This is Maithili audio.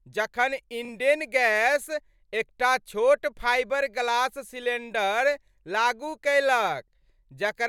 जखन इंडेन गैस एकटा छोट फाइबर ग्लास सिलेंडर लागू कएलक जकरा